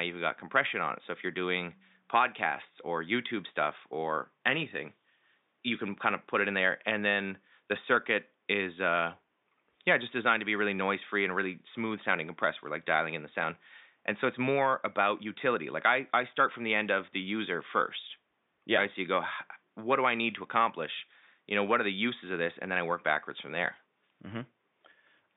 you've got compression on it. So if you're doing podcasts or YouTube stuff or anything, you can kind of put it in there. And then the circuit is uh, yeah just designed to be really noise free and really smooth sounding compressed. We're like dialing in the sound, and so it's more about utility. Like I I start from the end of the user first. Yeah. Right? So you go, what do I need to accomplish? You know, what are the uses of this, and then I work backwards from there. Mm-hmm.